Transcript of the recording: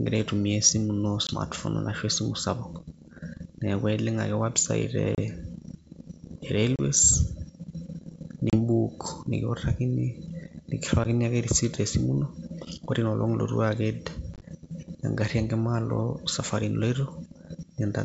igira aitumia esimu ino smart phone, ashu esimu sapuk. Neeku ailink ake website e Railways, nibuk, nikiutakini. Nikirriwakini ake risit tesimu ino, ore inoolong' nilotu aked egarri enkima alo esafari niloito,